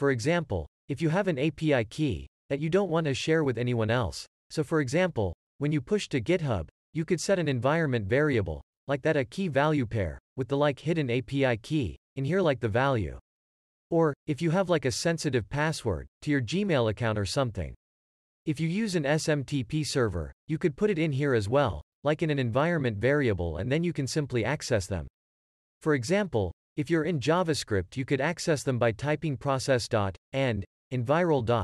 for example, if you have an API key, that you don't want to share with anyone else. So for example, when you push to GitHub, you could set an environment variable, like that a key value pair, with the like hidden API key, in here like the value. Or, if you have like a sensitive password, to your Gmail account or something. If you use an SMTP server, you could put it in here as well, like in an environment variable and then you can simply access them. For example, if you're in JavaScript you could access them by typing process dot, and, enviral dot,